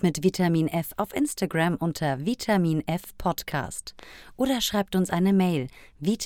mit Vitamin F auf Instagram unter Vitamin F Podcast oder schreibt uns eine Mail